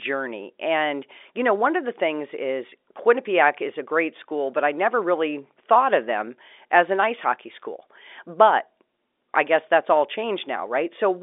journey? And, you know, one of the things is Quinnipiac is a great school, but I never really thought of them as an ice hockey school. But I guess that's all changed now, right? So,